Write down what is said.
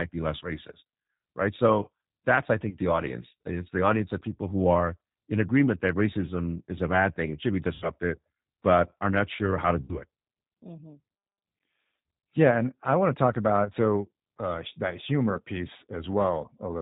be less racist, right? So that's, I think, the audience. It's the audience of people who are in agreement that racism is a bad thing. It should be disrupted, but are not sure how to do it. Mm-hmm. Yeah. And I want to talk about so uh, that humor piece as well a little